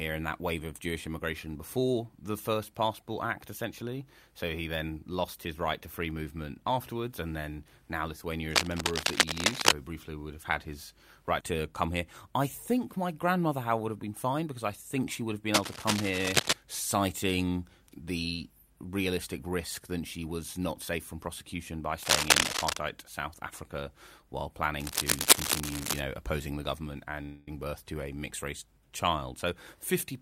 here in that wave of Jewish immigration before the first Passport Act, essentially. So he then lost his right to free movement afterwards, and then now Lithuania is a member of the EU, so briefly would have had his right to come here. I think my grandmother, Hal, would have been fine because I think she would have been able to come here citing the realistic risk that she was not safe from prosecution by staying in apartheid South Africa while planning to continue, you know, opposing the government and giving birth to a mixed race child. So 50%